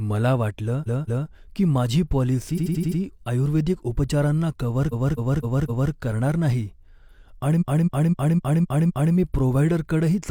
मला वाटलं की माझी पॉलिसी आयुर्वेदिक उपचारांना कव्हर करणार नाही आणि मी प्रोव्हाईडरकडंही